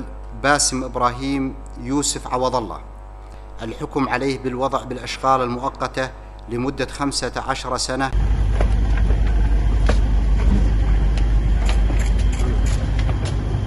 باسم إبراهيم يوسف عوض الله الحكم عليه بالوضع بالأشغال المؤقتة لمدة 15 سنة